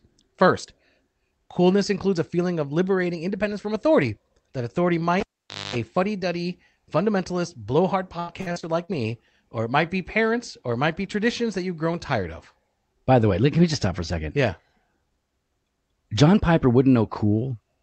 First, Coolness includes a feeling of liberating independence from authority. That authority might a fuddy duddy, fundamentalist, blowhard podcaster like me, or it might be parents, or it might be traditions that you've grown tired of. By the way, can we just stop for a second? Yeah. John Piper wouldn't know cool